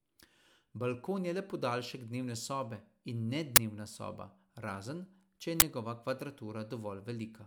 Balkon je le podaljšek dnevne sobe, in ne dnevna soba, razen, če je njegova kvadratura dovolj velika.